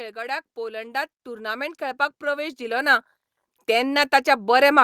खेळगड्याक पोलंडांत टूर्नामेंट खेळपाक प्रवेश दिलोना तेन्ना ताच्या बरे मागप्यांनी